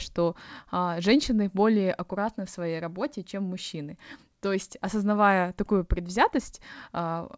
что а, женщины более аккуратны в своей работе, чем мужчины. То есть, осознавая такую предвзятость, а,